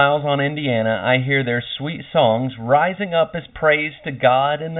on Indiana, I hear their sweet songs rising up as praise to God in the